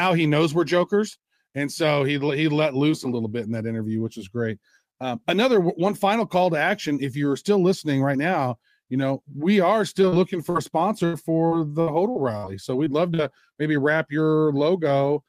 he knows we're jokers, and so he he let loose a little bit in that interview, which was great. Um, another one final call to action. If you're still listening right now, you know, we are still looking for a sponsor for the HODL rally. So we'd love to maybe wrap your logo